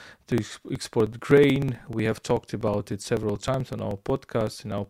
to ex- export grain. We have talked about it several times on our podcasts, in our